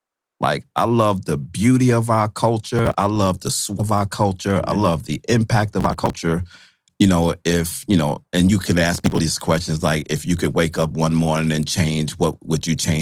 Like, I love the beauty of our culture. I love the swag of our culture. I mm-hmm. love the impact of our culture. You know, if, you know, and you could ask people these questions like, if you could wake up one morning and change, what would you change